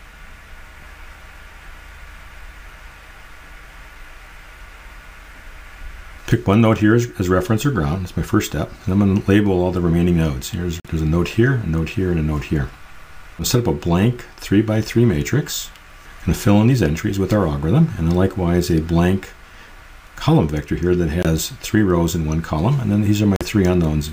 pick one node here as, as reference or ground. It's my first step. And I'm going to label all the remaining nodes. Here's, there's a node here, a node here, and a node here. I'm going to set up a blank 3 by 3 matrix. I'm going to fill in these entries with our algorithm, and then likewise a blank column vector here that has three rows in one column. And then these are my three unknowns,